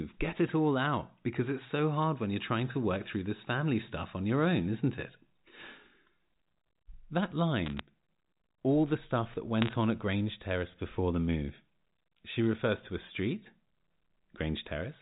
get it all out because it's so hard when you're trying to work through this family stuff on your own, isn't it? That line, all the stuff that went on at Grange Terrace before the move, she refers to a street, Grange Terrace,